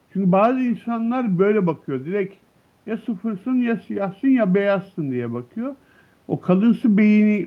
Çünkü bazı insanlar böyle bakıyor. Direkt ya sıfırsın ya siyahsın ya beyazsın diye bakıyor. O kalınsı beyni